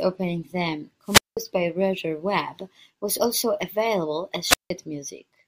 opening theme, composed by Roger Webb, was also available as sheet music.